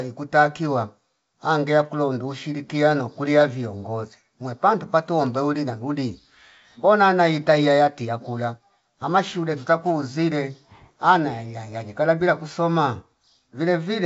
ikutakiwa angea kulo ndushirikiano kulia viongozi wepangi pato uombeuli nadudi mbona na ikaiyatia yakula ama shu. e tukakuzile ana yayaa yanji kala bila kusoma vilevile